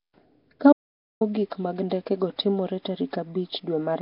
ka mogik mag ndekego timore tarik abich dwe mar